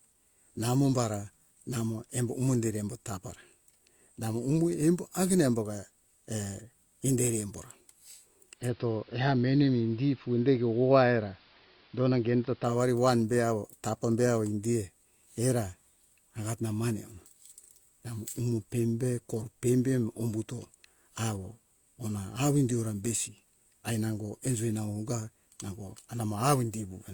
namo bara namo embo umo dere embo tapa ra namo umbu embo hagen embo ga err inderi embora eto eha meni mi di fu indigo wo aira dona genta tawari wan be awo tapa be awo indie era gat namane or namo umo pembe ko pembe mo ombuto awo hona awo indi eora besi ai nango esre nau ungaha nango anama hawo indi wuwena